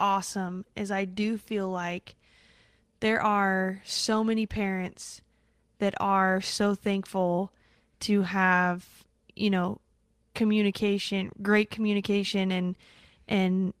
awesome is I do feel like there are so many parents that are so thankful to have, you know, communication, great communication and, and